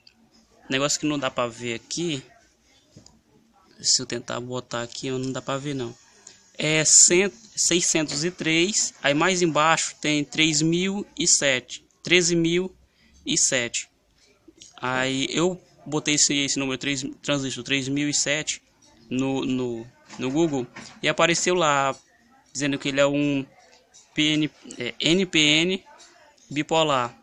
negócio que não dá pra ver aqui. Se eu tentar botar aqui, não dá pra ver não é 603, aí mais embaixo tem 3007, 13007. Aí eu botei esse, esse número 3, transistor 3007 no, no, no Google e apareceu lá dizendo que ele é um PN, é, NPN bipolar.